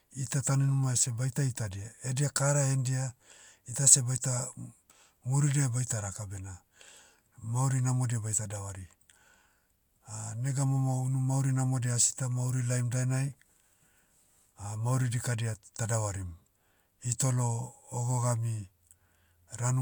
ita tauninima ese baita itadia edia kara hendia, ita seh baita, muridia baita raka bena, mauri namodia baita davari. nega momo unu mauri namodia asita mauri laim dainai, mauri dikadia t- tadavarim. Hitolo, ogogami, ranu